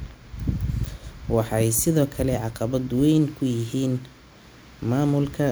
waxay sidoo kale caqabad weyn ku yihiin maamulka